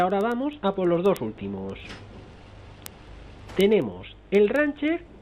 ahora vamos a por los dos últimos. Tenemos el Rancher,